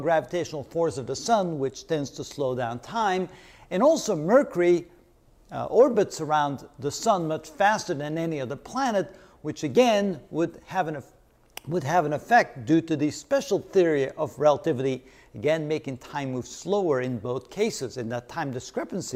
gravitational force of the Sun, which tends to slow down time. And also, Mercury uh, orbits around the Sun much faster than any other planet, which again would have an, would have an effect due to the special theory of relativity, again making time move slower in both cases. And that time discrepancy